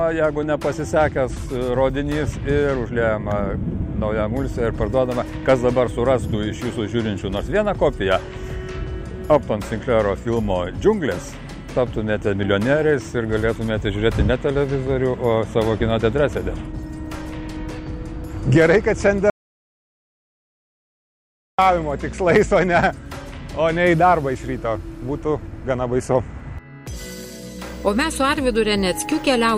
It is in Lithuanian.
jeigu nepasisekęs e, rodinys ir užliejama nauja emulsija ir parduodama. Kas dabar surastų iš jūsų žiūrinčių nors vieną kopiją Upton Sinclairo filmo Džiunglės, taptumėte milijonieriais ir galėtumėte žiūrėti ne televizorių, o savo kino teatre sėdėti. Gerai, kad šiandien pramogavimo tikslais, o ne, o ne į darbą iš ryto. Būtų gana baisu. O mes su Arvidu Reneckiu keliaujame